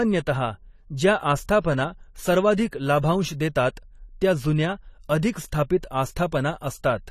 सामान्यतः, ज्या आस्थापना सर्वाधिक लाभांश देतात त्या जुन्या, अधिक स्थापित आस्थापना असतात.